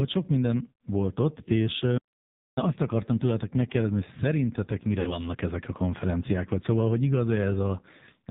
hogy sok minden volt ott, és Na azt akartam tőletek megkérdezni, hogy szerintetek mire vannak ezek a konferenciák, vagy szóval, hogy igaz-e ez, a, ez